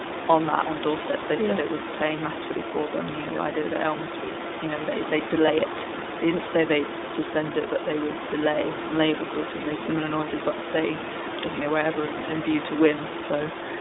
on that on doorsteps. They said it was playing massively for them. You know, the idea that ELMS was, you know, they they delay it they didn't say they'd suspend it, but they would delay. And Labour sort of made similar noises, but they, I don't think they were ever in, in view to win. So,